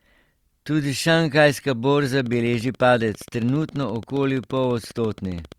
Tudi šanghajska borza beleži padec, trenutno okoli polodstotni.